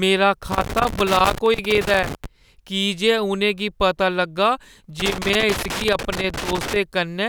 मेरा खाता ब्लाक होई गेदा ऐ की जे उʼनें गी पता लग्गा जे में इसगी अपने दोस्तें कन्नै